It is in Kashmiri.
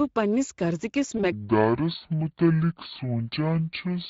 بہٕ پننس قرضکس مقدارس متعلق سوچان چھس،